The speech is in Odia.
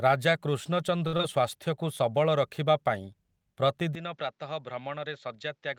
ରାଜା କୃଷ୍ଣଚନ୍ଦ୍ର ସ୍ୱାସ୍ଥ୍ୟକୁ ସବଳ ରଖିବା ପାଇଁ ପ୍ରତିଦିନ ପ୍ରାତଃ ଭ୍ରମଣରେ ଶଯ୍ୟା ତ୍ୟାଗ କରି